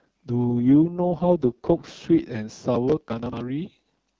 do you know how to cook sweet and sour calamari